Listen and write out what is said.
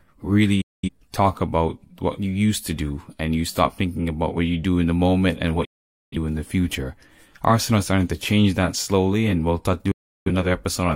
really talk about what you used to do and you stop thinking about what you do in the moment and what do in the future. Arsenal is starting to change that slowly, and we'll talk, do another episode on